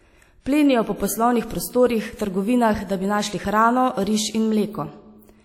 Plenijo po poslovnih prostorih, trgovinah, da bi našli hrano, riž in mleko.